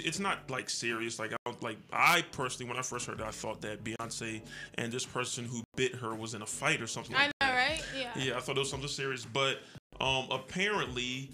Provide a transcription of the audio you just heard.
it's not like serious. Like I don't like I personally when I first heard it, I thought that Beyonce and this person who bit her was in a fight or something. I like know, that. right? Yeah. Yeah, I thought it was something serious, but um, apparently